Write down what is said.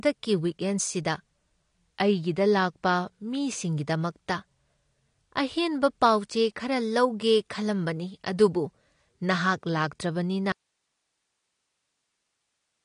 ꯍꯟꯗꯛꯀꯤ ꯋꯤꯛꯑꯦꯟꯁꯤꯗ ꯑꯩꯒꯤꯗ ꯂꯥꯛꯄ ꯃꯤꯁꯤꯡꯒꯤꯗꯃꯛꯇ ꯑꯍꯦꯟꯕ ꯄꯥꯎꯆꯦ ꯈꯔ ꯂꯧꯒꯦ ꯈꯜꯂꯝꯕꯅꯤ ꯑꯗꯨꯕꯨ ꯅꯍꯥꯛ ꯂꯩꯇ꯭ꯔꯕꯅꯤꯅ ꯃꯥꯟꯗ꯭ꯔꯦ꯫